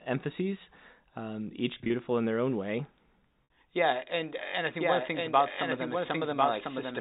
emphases um, each beautiful in their own way yeah and and i think one of the things about some of them is some of them are like